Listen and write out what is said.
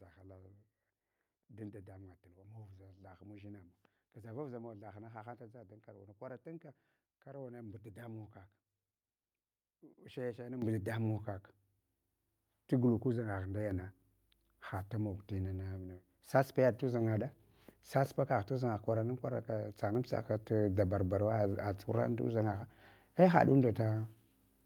thah, don da damunga tulwa, amawa vuʒa thath mudʒinamau, gaʒa vavuʒa mawa thah na haha taʒagha dan karwanu, kwara tanda karwthni mbu dadamungu vak, shayeshayena mbud da damun kak tughugl, ndayana hatamog inana inanu, sas payaɗ tudʒangaɗa, saspakagh tudʒangagh kwara nan kwaraka, tsagha nab tsagha toh daburbaruwa tsuhura ndu ʒang agha. Aihaɗu da